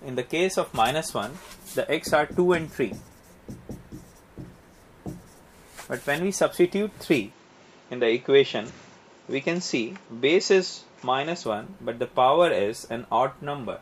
In the case of minus 1, the x are 2 and 3. But when we substitute 3 in the equation, we can see base is minus 1 but the power is an odd number,